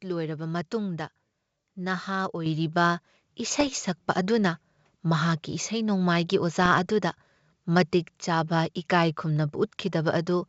ꯂꯣꯏꯔꯕ ꯃꯇꯨꯡꯗ ꯅꯍꯥ ꯑꯣꯏꯔꯤꯕ ꯏꯁꯩ ꯁꯛꯄ ꯑꯗꯨꯅ ꯃꯍꯥꯛꯀꯤ ꯏꯁꯩ ꯅꯣꯡꯃꯥꯏꯒꯤ ꯑꯣꯖꯥ ꯑꯗꯨꯗ ꯃꯇꯤꯛ ꯆꯥꯕ ꯏꯀꯥꯏꯈꯨꯝꯅꯕ ꯎꯠꯈꯤꯗꯕ ꯑꯗꯨ